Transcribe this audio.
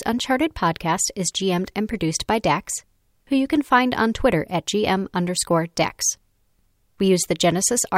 Uncharted podcast is GM'd and produced by Dax, who you can find on Twitter at GM underscore Dax. We use the Genesys